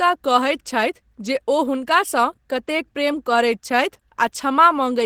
कहैत छथि जे ओ हुनकासँ कतेक प्रेम करैत छथि आ क्षमा मँगैत